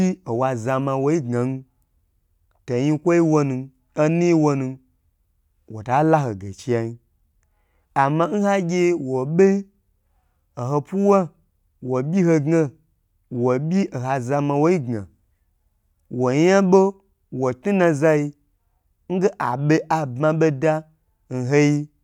owa za mawo yidna to yinkwo yi wo nu onayi wonu wo ta laho nganciyan ama nhagye wobe nho piwo wo byi ohazamaho yi ga wo yan wo tnu na za yi nge abe abma boda nhoi n